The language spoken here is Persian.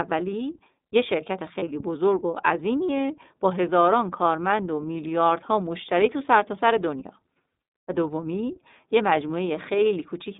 اولی یه شرکت خیلی بزرگ و عظیمیه با هزاران کارمند و میلیاردها مشتری تو سرتاسر سر دنیا. و دومی یه مجموعه خیلی کوچیکه